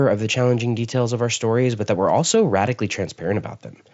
of the challenging details of our stories, but that we're also radically transparent about them.